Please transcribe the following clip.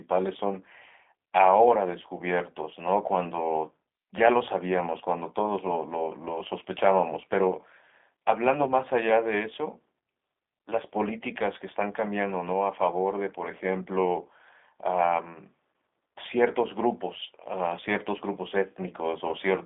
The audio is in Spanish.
municipales son ahora descubiertos, ¿no? Cuando ya lo sabíamos, cuando todos lo, lo- lo sospechábamos. Pero hablando más allá de eso, las políticas que están cambiando, ¿no? A favor de, por ejemplo, ciertos grupos, ah, ciertos grupos étnicos o ciertos